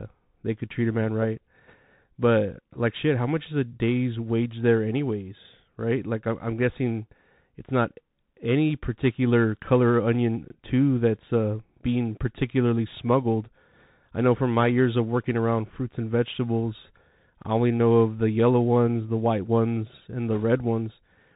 they could treat a man right. But like shit, how much is a day's wage there anyways? right? Like I'm, I'm guessing it's not any particular color onion too that's uh, being particularly smuggled. I know from my years of working around fruits and vegetables, I only know of the yellow ones, the white ones, and the red ones.